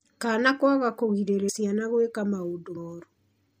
kana kwaga kũgirĩrĩria ciana gwĩka maũndũ moru